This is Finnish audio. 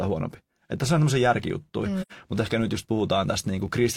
huonompi. Että se on tämmöisen järkijuttuja. Mm. Mutta ehkä nyt just puhutaan tästä niin kuin kristillisestä